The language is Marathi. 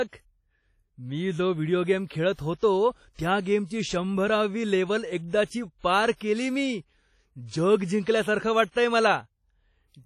मी जो व्हिडिओ गेम खेळत होतो त्या गेमची शंभरावी लेव्हल एकदाची पार केली मी! जग जिंकल्यासारखं वाटतंय मला.